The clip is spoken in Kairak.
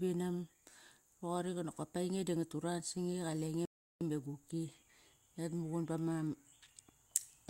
vinam, toqori da nakop pa ainge da nguturan sange qalenge me guki ngiat muqun bama